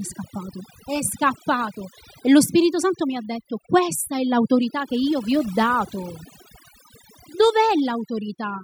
n'è scappato, è scappato. E lo Spirito Santo mi ha detto, questa è l'autorità che io vi ho dato. Dov'è l'autorità